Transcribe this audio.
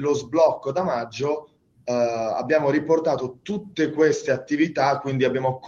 lo sblocco da maggio eh, abbiamo riportato tutte queste attività, quindi abbiamo